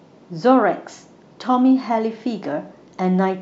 Xorex Tommy Hilfiger and